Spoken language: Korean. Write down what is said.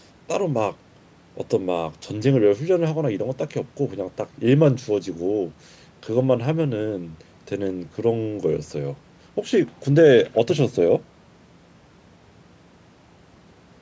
따로 막 어떤 막 전쟁을 위 훈련을 하거나 이런 거 딱히 없고 그냥 딱 일만 주어지고 그것만 하면은 되는 그런 거였어요. 혹시 군대 어떠셨어요?